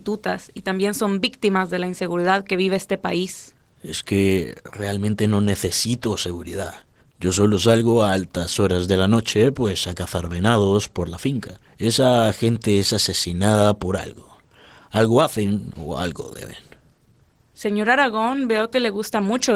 prostitutas y también son víctimas de la inseguridad que vive este país. Es que realmente no necesito seguridad. Yo solo salgo a altas horas de la noche, pues a cazar venados por la finca. Esa gente es asesinada por algo. Algo hacen o algo deben. Señor Aragón, veo que le gusta mucho